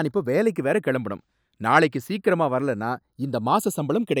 இப்ப வேலைக்கு வேற கிளம்பணும்! நாளைக்கு சீக்கிரமா வரலனா இந்த மாசம் சம்பளம்